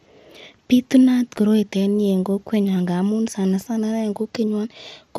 Bitunat koroiton en kokwenyon ng'amun sana sana ineii en kokwenyon ko